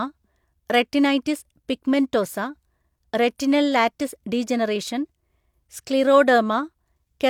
retinitis pigmentosa, retinal‍ lattice degeneration, scleroderma,